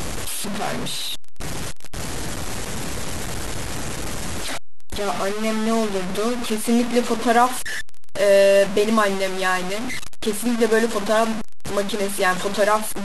Süpermiş. Ya annem ne olurdu? Kesinlikle fotoğraf e, benim annem yani. Kesinlikle böyle fotoğraf makinesi yani fotoğraf